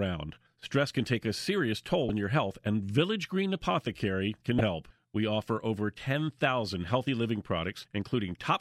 around. Stress can take a serious toll on your health, and Village Green Apothecary can help. We offer over 10,000 healthy living products, including top